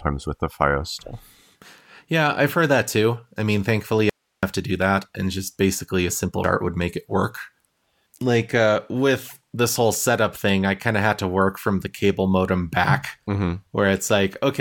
sometimes with the FiOS. stuff. Yeah, I've heard that too. I mean, thankfully, have to do that, and just basically a simple restart would make it work. Like uh, with this whole setup thing, I kind of had to work from the cable modem back, mm-hmm. where it's like,